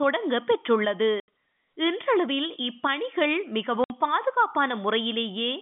தொடங்க பெற்றுள்ளது இன்றளவில் இப்பணிகள் மிகவும் பாதுகாப்பான முறையிலேயே